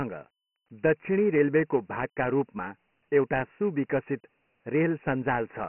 दक्षिणी रेलवेको भागका रूपमा एउटा सुविकसित रेल सञ्जाल छ।